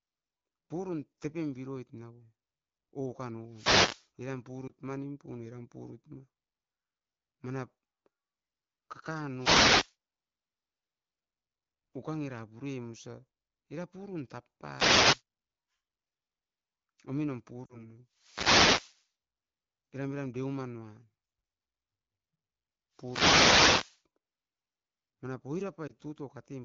Purum tepei birot okan ouon eram purut ma nimpoi erem purut ma, manap kakan o ukangera puren usa era era purun tappaie ominom purum no eram eram deiumanoam purun oit manap oirapai tutu katen